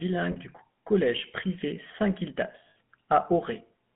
bilingue du collège privé Saint Gildas, à Auray.